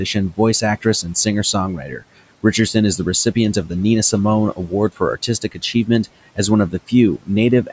musician, voice actress, and singer songwriter. Richardson is the recipient of the Nina Simone Award for Artistic Achievement as one of the few native